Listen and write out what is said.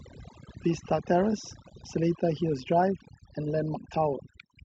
Vista Terrace Seletar Hills Drive and Landmark Tower